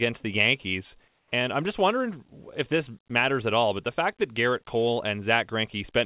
against the Yankees. And I'm just wondering if this matters at all, but the fact that Gerrit Cole and Zack Greinke spent